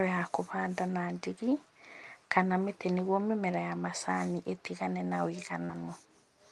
ya kũhanda na ndigi kana mĩtĩ nĩguo mĩmera ya macani ĩtagane na ũigananu